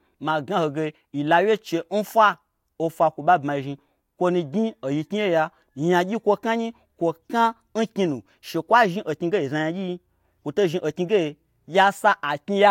magnaho ge yila wyeche n fwa ofwa kwo ɓa bmayizhni kwonu gnyi oyi knyiye. ya nyagyi nkwo knanyi kwo kna n knyinu shekwo'a zhni oknyi ge yi zna nyagyi nyi wo to zhni oknyi ge yasa aknyi ya